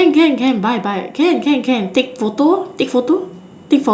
can can buy buy can can can take photo take photo take